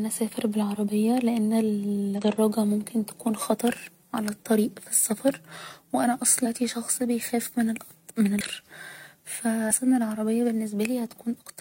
أنا أسافر بالعربية لان الدراجة ممكن تكون خطر على الطريق في السفر و أنا أصلا بطبيعتي شخص بيخاف من القطر ف حاسة أن العربية بالنسبالي هتكون اكتر